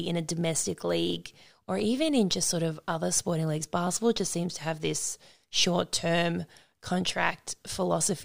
in a domestic league or even in just sort of other sporting leagues, basketball just seems to have this short term contract philosophy.